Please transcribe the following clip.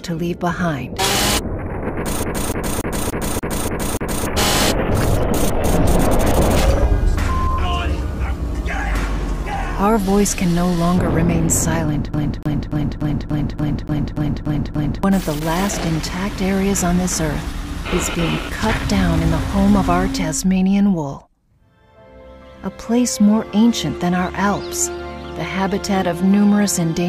to leave behind? Our voice can no longer remain silent one of the last intact areas on this earth is being cut down in the home of our Tasmanian wool. A place more ancient than our Alps, the habitat of numerous endangered